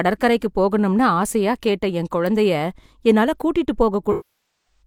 கடற்கரைக்குப் போகணும்னு ஆசையா கேட்ட, என் குழந்தையை என்னால கூட்டிட்டு போககூட